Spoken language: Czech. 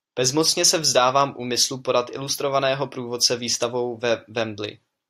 Bezmocně se vzdávám úmyslu podat ilustrovaného průvodce výstavou ve Wembley.